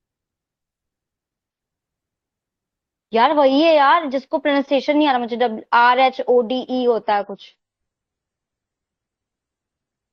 यार वही है यार जिसको प्रोनाउंसिएशन नहीं आ रहा मुझे W R H O D E होता है कुछ